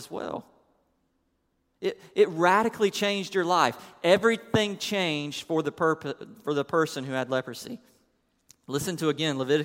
as well. It, it radically changed your life. Everything changed for the, purpose, for the person who had leprosy. Listen to again Leviticus